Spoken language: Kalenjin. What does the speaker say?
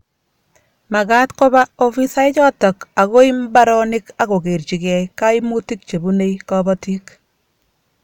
Magat koba afisaechoto agoi mbaronik agokerchikei koimutik chebunei kobotik